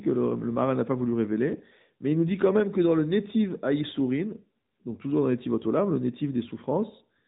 que le, le n'a pas voulu révéler. Mais il nous dit quand même que dans le Netiv Aïsourin, donc toujours dans Netiv Otolam, le Netiv des souffrances,